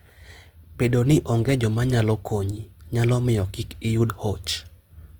Bedo ni onge joma nyalo konyi, nyalo miyo kik iyud hoch.